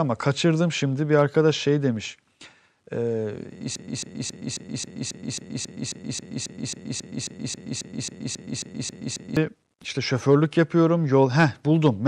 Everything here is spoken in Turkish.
ama kaçırdım şimdi. Bir arkadaş şey demiş. E, isminizi işte şoförlük yapıyorum yol. Heh buldum